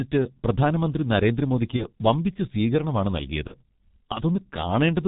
senate പ്രധാനമന്ത്രി നരേന്ദ്ര മോദിക്ക് വമ്പിച്ച സ്വീകരണമാണ് നൽകിയത്, അതൊന്ന് കാണേണ്ടത്